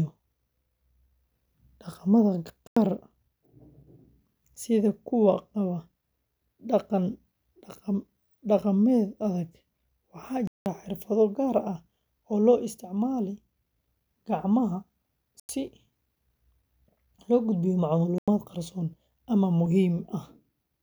Dhaqamada qaar, sida kuwa qaba dhaqan dhaqameed adag, waxaa jira xirfado gaar ah oo loo isticmaalo gacmaha si loo gudbiyo macluumaad qarsoon ama muhiim ah.